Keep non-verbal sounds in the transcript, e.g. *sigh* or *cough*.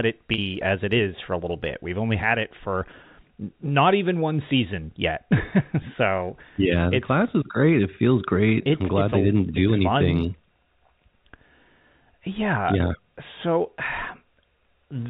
it be as it is for a little bit. We've only had it for not even one season yet. *laughs* so yeah, the class is great. It feels great. It, I'm glad they a, didn't do anything. Fun. Yeah. Yeah. So *sighs*